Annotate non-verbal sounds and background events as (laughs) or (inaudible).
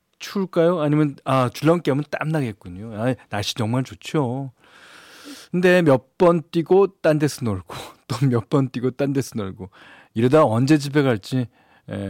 추울까요? 아니면, 아, 줄넘기 하면 땀나겠군요. 아, 날씨 정말 좋죠. 근데 몇 번 뛰고 딴 데서 놀고, (laughs) 또 몇 번 뛰고 딴 데서 놀고, 이러다 언제 집에 갈지,